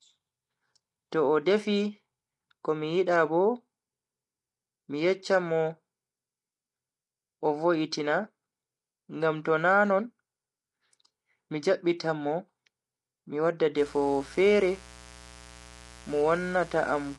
To o defi ko mi yida bo mi yecchan mo o vo'itina ngam tona non mi jabbitan mo mi wadda defowo fere mo wannata am